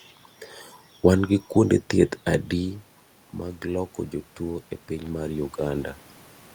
Wan gi kuonde thieth adi mag loko jotuo e piny mar Uganda?